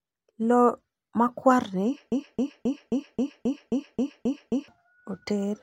Loo makwar ni oter